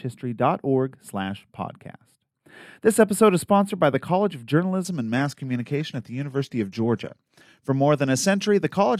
journalism-history.org/podcast. This episode is sponsored by the College of Journalism and Mass Communication at the University of Georgia. For more than a century, the college